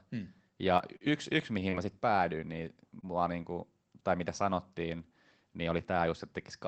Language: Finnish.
Hmm. Ja yksi, yksi, mihin mä sitten päädyin, niin mua niin kuin, tai mitä sanottiin, niin oli tämä just, että tekisi